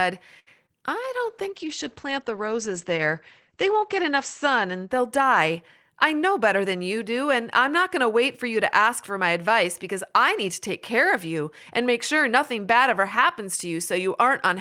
I don't think you should plant the roses there. They won't get enough sun and they'll die. I know better than you do, and I'm not going to wait for you to ask for my advice because I need to take care of you and make sure nothing bad ever happens to you so you aren't